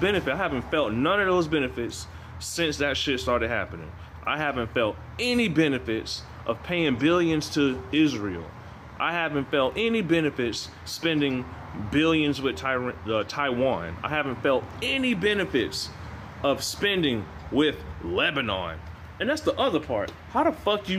benefit. I haven't felt none of those benefits since that shit started happening. I haven't felt any benefits of paying billions to Israel. I haven't felt any benefits spending billions with uh, Taiwan. I haven't felt any benefits of spending with Lebanon. And that's the other part. How the fuck you